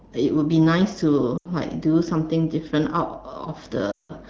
that it would be nice to like do something different out of the